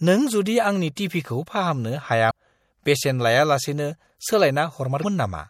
नों जुदि आंनि टि. भि. खौ फाहामनो हायामोनब्ला बेसेन लायालासेनो सोलायना हरमारगौमोन नामा?